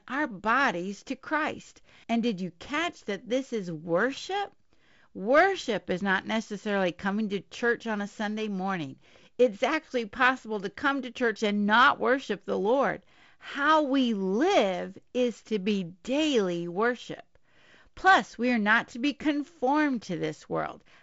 our bodies to Christ. And did you catch that this is worship? Worship is not necessarily coming to church on a Sunday morning it's actually possible to come to church and not worship the Lord. How we live is to be daily worship. Plus, we are not to be conformed to this world.